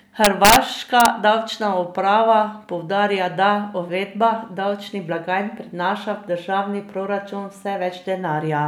Hrvaška davčna uprava poudarja, da uvedba davčnih blagajn prinaša v državni proračun vse več denarja.